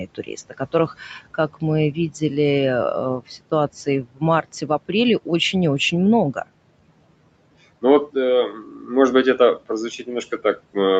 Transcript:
туристы, которых, как мы видели э, в ситуации в марте, в апреле, очень и очень много. Ну вот, э, может быть, это прозвучит немножко так э,